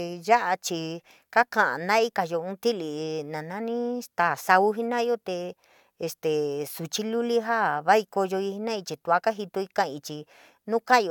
ya’a chii kaka’a naigayo nti’ili na nani stera sau jena’ayo te, este suchi luli jaa vaikoyoi jinaii chii tua kaajitoii kaaii, chii nu ka’ayo